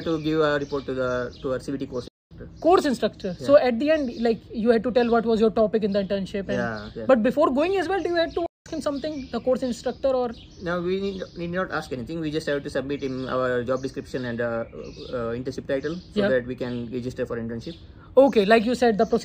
to give a report to the to our CVT course instructor. Course instructor. Yeah. So at the end, like you had to tell what was your topic in the internship. And, yeah, yeah. But before going as well, do you had to ask him something, the course instructor or? No, we need, need not ask anything. We just have to submit him our job description and uh, uh, internship title so that we can register for internship. Okay, like you said, the procedure